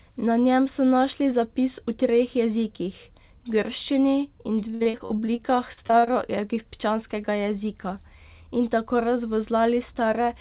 Na njem so našli zapis v treh jezikih, grščini in dveh oblikah staroegipčanskega jezika, in tako razvozlali stare